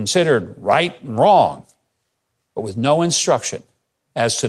considered right and wrong, but with no instruction as to